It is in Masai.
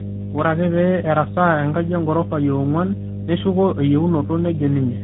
'Ore ake pee erasaa enkaji eghorofa eongúan neshuko eyeunoto,'' nejo ninye